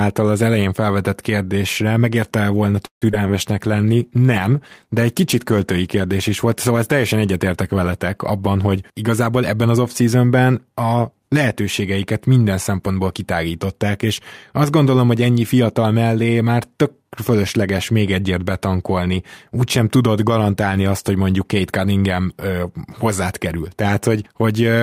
által az elején felvetett kérdésre, megérte volna türelmesnek lenni? Nem, de egy kicsit költői kérdés is volt, szóval ez teljesen egyetértek veletek abban, hogy igazából ebben az off-seasonben a lehetőségeiket minden szempontból kitágították és azt gondolom, hogy ennyi fiatal mellé már tök fölösleges még egyért betankolni. Úgysem tudod garantálni azt, hogy mondjuk Kate Cunningham ö, hozzád kerül. Tehát, hogy, hogy, ö,